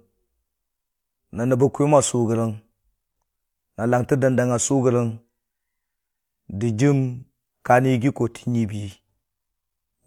nəb bə kwiwʊn a sʊ gərəng, a langtə dəndang a sʊ gərəng dijiim ka rə yəngngi koo tə nyiibii,